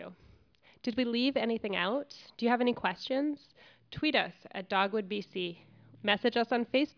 Did we leave anything out? Do you have any questions? Tweet us at DogwoodBC, message us on Facebook